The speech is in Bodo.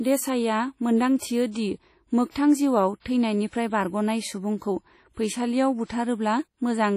देसाईआ मोनदांथियो दि मोख्थां जिउआव थैनायनिफ्राय बारग'नाय सुबुंखौ फैसालियाव बुथारोब्ला मोजां